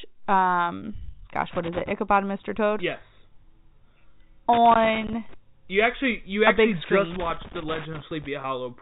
Um, gosh, what is it? Ichabod and Mr. Toad. Yes. On. You actually, you actually just watched the Legend of Sleepy Hollow